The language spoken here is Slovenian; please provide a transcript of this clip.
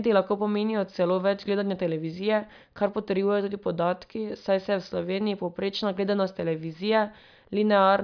lahko pomenijo celo več gledanja televizije, kar potrjujejo tudi podatki, saj se je v Sloveniji povprečna gledanost televizije, linearna